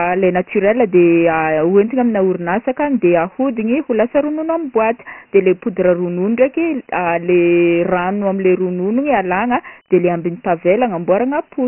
le naturel de efa hoentingny amina orinasa ankagny de ahodigny ho lasa ronono amy boaty, de le poudre ronono ndraiky le rano amle ronono igny alagna de le ambigny tavela agnamboaragna